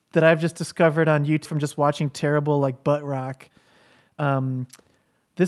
that I've just discovered on YouTube from just watching terrible like butt rock. Um, this